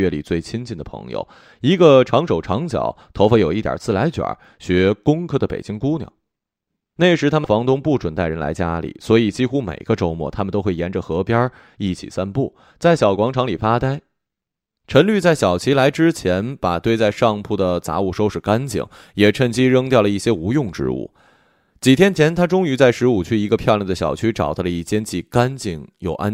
月里最亲近的朋友，一个长手长脚、头发有一点自来卷、学工科的北京姑娘。那时他们房东不准带人来家里，所以几乎每个周末他们都会沿着河边一起散步，在小广场里发呆。陈律在小齐来之前，把堆在上铺的杂物收拾干净，也趁机扔掉了一些无用之物。几天前，他终于在十五区一个漂亮的小区找到了一间既干净又安